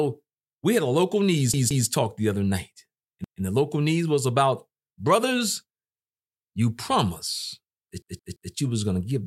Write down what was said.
know, we had a local needs talk the other night, and the local needs was about brothers you promised that you was going to give